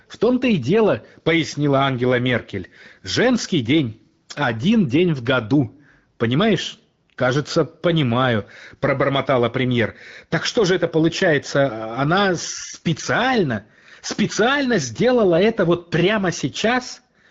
В том-то и дело, пояснила Ангела Меркель, женский день, один день в году. Понимаешь? «Кажется, понимаю», — пробормотала премьер. «Так что же это получается? Она специально? Специально сделала это вот прямо сейчас?»